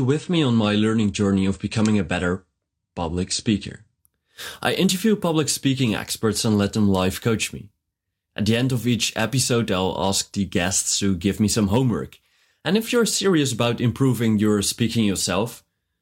with me on my learning journey of becoming a better public speaker. I interview public speaking experts and let them live coach me. At the end of each episode, I'll ask the guests to give me some homework. And if you're serious about improving your speaking yourself,